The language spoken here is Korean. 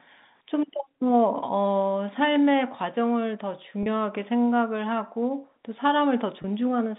좀 더, 어, 어, 삶의 과정을 더 중요하게 생각을 하고 또 사람을 더 존중하는